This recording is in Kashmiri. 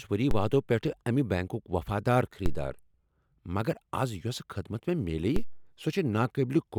ؤری وادو پیٹھٕ امہ بینٛکک وفادار خریدار، مگر از یۄس خدمت مےٚ میلیٛیہ سۄ چھےٚ نا قابل